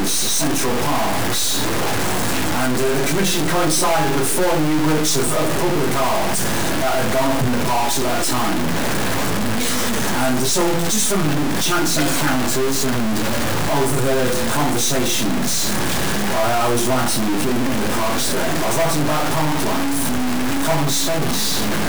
central parks. And uh, the commission coincided with four new works of, of public art that had gone up in the parks at that time. And so, just from chance encounters and overheard conversations, I, I was writing in, in the parks there. I was writing about park life, common space,